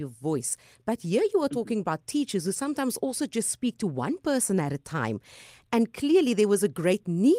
your voice but here you are mm-hmm. talking about teachers who sometimes also just speak to one person at a time and clearly there was a great need